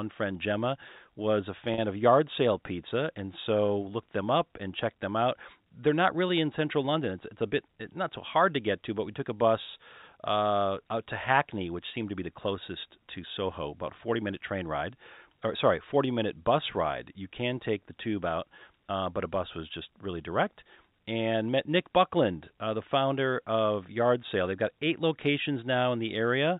friend, Gemma, was a fan of yard sale pizza and so looked them up and checked them out. They're not really in central London. It's, it's a bit it, not so hard to get to, but we took a bus uh, out to Hackney, which seemed to be the closest to Soho, about 40 minute train ride, or sorry, 40 minute bus ride. You can take the tube out, uh, but a bus was just really direct and met Nick Buckland, uh, the founder of Yard Sale. They've got eight locations now in the area.